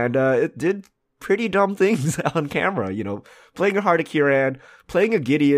uh, it did pretty dumb things on camera. You know, playing a Heart of Kiran, playing a Gideon,